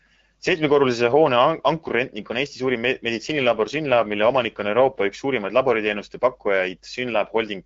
Seitsmekorruselise hoone ankurrentnik on Eesti suurim meditsiinilabor SYNLAB, mille omanik on Euroopa üks suurimaid laboriteenuste pakkujaid SYNLAB Holding